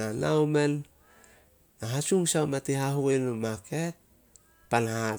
nah. Nao men, na hasung sai oma tin hahuenu in maket, pan